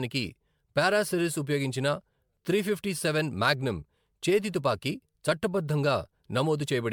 పారాసిరిస్ ఉపయోగించిన three fifty seven magnum చేతి తుపాకీ చట్టబద్ధంగా నమోదు చేయబడింది.